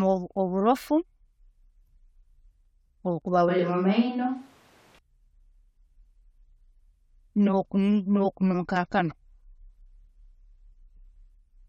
obu- oburofu obukuba buri mumaino noku nookunuunka akanwa.